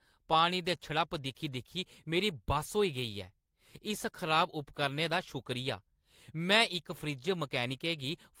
पानी दे छप्पड़ दिक्खी-दिक्खी मेरी बस होई गेई ऐ । इस खराब उपकरणै दा शुक्रिया! मैं इक फ्रिज मैकेनिकै गी